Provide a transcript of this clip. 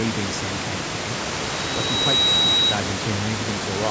really been a Sam Cane fan. Like, he plays well against Argentina and everything's all right.